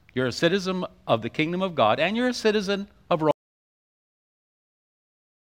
You're a citizen of the kingdom of God, and you're a citizen of Rome